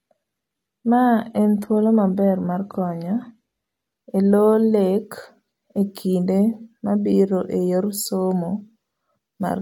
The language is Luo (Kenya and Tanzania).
Mae en thuolo maber mar konyo elo lek ekinde mabiro eyore somo mar